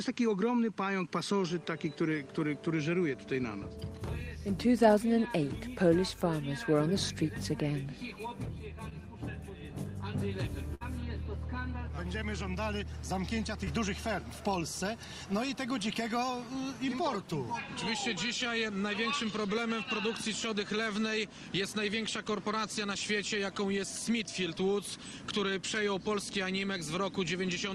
jest taki ogromny pająk, pasożyt taki, który, który, który żeruje tutaj na nas. In 2008, Polish farmers were on the streets again. Andrzej Dla mnie jest to skandal. Będziemy żądali zamknięcia tych dużych ferm w Polsce, no i tego dzikiego y, importu. Oczywiście dzisiaj największym problemem w produkcji trzody chlewnej jest największa korporacja na świecie, jaką jest Smithfield Woods, który przejął polski Animex w roku